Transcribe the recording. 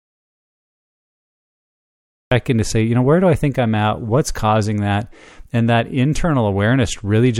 check in to say, you know, where do I think I'm at? What's causing that? And that internal awareness really